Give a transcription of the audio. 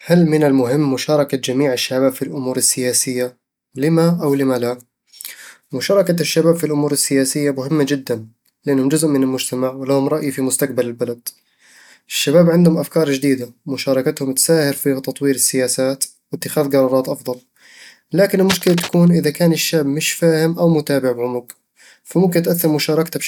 هل من المهم مشاركة جميع الشباب في الأمور السياسية؟ لِمَ أو لِمَ لا؟ مشاركة الشباب في الأمور السياسية مهمة جدًا، لأنهم جزء من المجتمع ولهم رأي في مستقبل البلد الشباب عندهم أفكار جديدة، ومشاركتهم تساهم في تطوير السياسات واتخاذ قرارات أفضل لكن المشكلة تكون إذا كان الشاب مش فاهم أو متابع بعمق، فممكن تأثر مشاركته